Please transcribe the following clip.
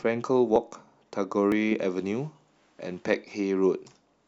Frankel Walk Tagore Avenue and Peck Hay Road